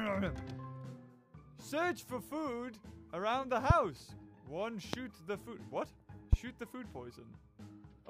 no, no. Search for food around the house. One shoot the food. What? Shoot the food poison.